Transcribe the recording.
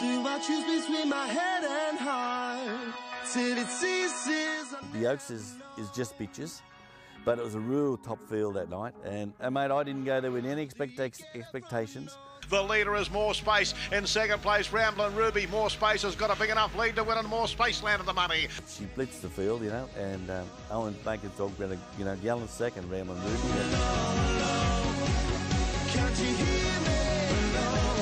do I choose between my head and heart? Till it ceases. The Oaks is, is just bitches. But it was a real top field that night. And, and uh, mate, I didn't go there with any expect expectations. The leader is More Space. In second place, Ramblin' Ruby. More Space has got a big enough lead to win, and More Space landed the money. She blitzed the field, you know, and um, Owen Baker's dog ran a you know, gallant second, Ramblin' Ruby.